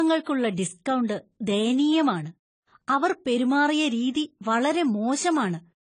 Discount ദയനീയമാണ്, അവർ പെരുമാറിയ രീതി വളരെ മോശമാണ്.